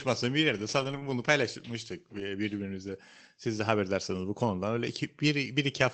konuşmasını bir yerde sanırım bunu paylaşmıştık birbirimize. Siz de haberdarsınız bu konudan. Öyle iki, bir, bir iki